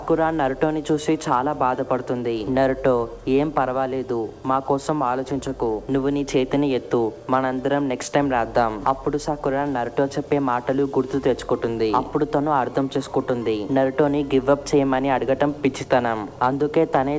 Sakura నరుటోని చూసి చాలా బాధపడుతుంది నరుటో ఏం పర్వాలేదు మా కోసం ఆలోచించకు నువ్వు నీ చేతిని ఎత్తు మనందరం నెక్స్ట్ టైం రాద్దాం అప్పుడు సకురా నరుటో చెప్పే మాటలు గుర్తు తెచ్చుకుంటుంది అప్పుడు తను అర్థం చేసుకుంటుంది నరుటోని గివ్ అప్ చేయమని అడగటం పిచ్చితనం అందుకే తనే